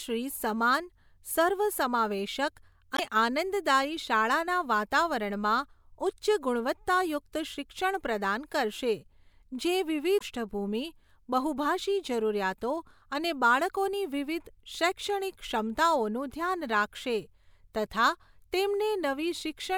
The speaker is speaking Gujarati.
શ્રી સમાન, સર્વસમાવેશક આનંદદાયી શાળાના વાતાવરણમાં ઉચ્ચ ગુણવત્તાયુક્ત શિક્ષણ પ્રદાન કરશે, જે વિવિધ પૃષ્ઠભૂમિ, બહુભાષી જરૂરિયાતો અને બાળકોની વિવિધ શૈક્ષણિક ક્ષમતાઓનું ધ્યાન રાખશે તથા તેમને નવી શિક્ષણ